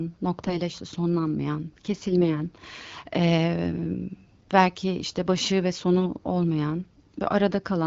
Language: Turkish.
noktayla işte sonlanmayan, kesilmeyen, e, belki işte başı ve sonu olmayan ve arada kalan,